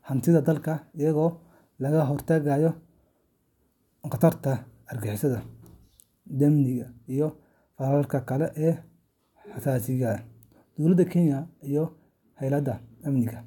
hantida dalka, iyadoo laga hortagayo khataraha argagixisada, dambiyada, iyo falalka kale ee xasaasiga ah. Dowladda Kenya iyo hay’adaha amniga